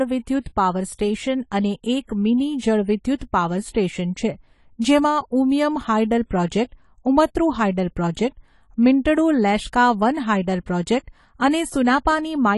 જળવિદ્યુત power station અને એક mini જળવિદ્યુત પાવર સ્ટેશન છે, જેમાં Umiam hydel project, Umtru hydel project, Myntdu Leshka one hydel project અને સુનાપાની